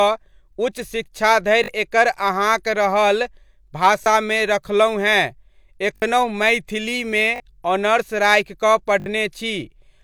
कऽ उच्च शिक्षा धरि एकर अहाँक रहल भाषामे रखलहुँ हेँ एखनहुँ मैथिलीमे ऑनर्स राखि कऽ पढ़ने छी,